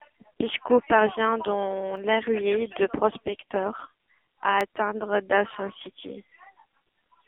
Picsou parvient dans la ruée des prospecteurs à atteindre Dawson City.